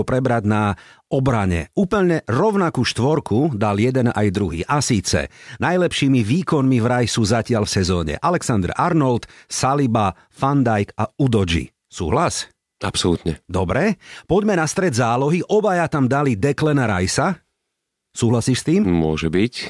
prebrať na obrane. Úplne rovnakú štvorku dal jeden aj druhý. A síce najlepšími výkonmi vraj sú zatiaľ v sezóne Alexander Arnold, Saliba, Van Dijk a Udoji. Súhlas? Absolútne. Dobre, poďme na stred zálohy. Obaja tam dali Declana Rajsa. Súhlasíš s tým? Môže byť.